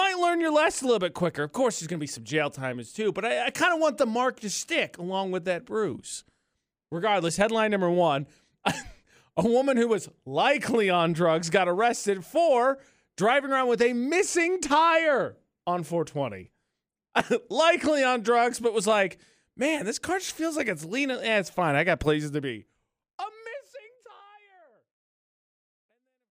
might learn your lesson a little bit quicker. Of course, there's going to be some jail time as too, but I, I kind of want the mark to stick along with that bruise. Regardless, headline number one a woman who was likely on drugs got arrested for driving around with a missing tire on 420. Likely on drugs, but was like, man, this car just feels like it's leaning. Eh, it's fine. I got places to be. A missing tire. And then, of